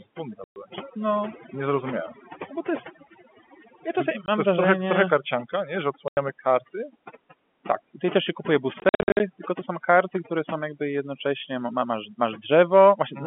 z bundla bodajże, no. nie zrozumiałem. No bo to jest ja mam to wrażenie... trochę, trochę karcianka, nie? że odsłaniamy karty, tak, tutaj też się kupuje boostery, tylko to są karty, które są jakby jednocześnie, ma, masz, masz drzewo, właśnie mm. na